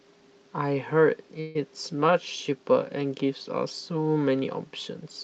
I heard it's much cheaper and gives us so many options